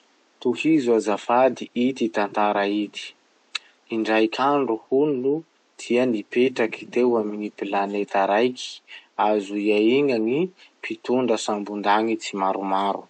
Tohizo azafady ity tantara ity: Indraik'andro hono dia nipetaky teo amigny planeta raiky azo iaigna ny mpitondra sambon-danitsy maromaro.